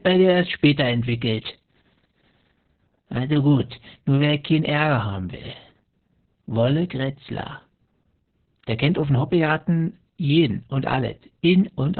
bei dir erst später entwickelt? Also gut, nur wer keinen Ärger haben will. Wolle Gretzler. Der kennt auf den Hoppejaten jeden und alles, in- und